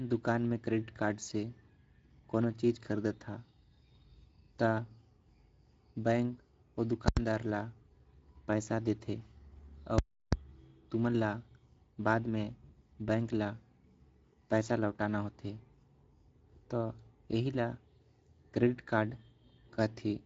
दुकान में credit card से कोनो चीज खरीदा ह। बैंक वो दुकान दार ल पैसा देते बाद म तुमान ल। बैंक म प्यास लौटाया बार होते यही ल क्रेडिट कार्ड कहते।